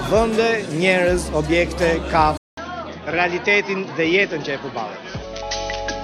vënde, njerëz, objekte, kafsh, realitetin dhe jetën që e përbalet.